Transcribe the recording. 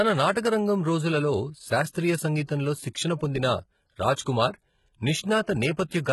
తన నాటకరంగం రోజులలో శాస్త్రీయ సంగీతంలో శిక్షణ పొందిన రాజ్కుమార్ నిష్ణాత నేపథ్య